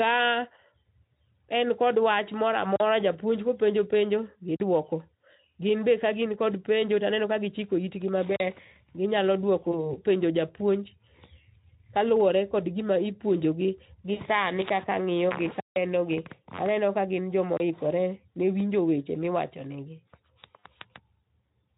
ka en kod wach moro amora japuonj kopenjo penjo, giduoko. Gin be kagin kod penjo to aneno ka gichiko itgi maber ginyalo duoko penjo japuonj kaluwore kod gima ipuonjogi gisani kaka ang'iyo gi kaneno ka gin joma noikore ni winjo weche ma iwacho negi